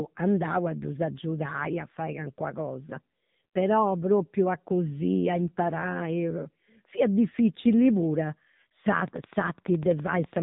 andau a ddus agiudai a fai calincuna cosa. Però propriu a cosiri, a imparai, fiat dificili pura s'arti de fai